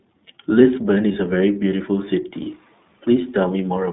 Lisbon IS A very beautiful City Please Tell Me More